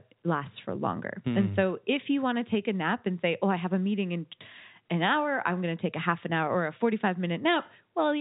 lasts for longer. Mm. And hmm. so if you want to take a nap and say, "Oh, I have a meeting in an hour, I'm going to take a half an hour or a 45 minute nap." Well,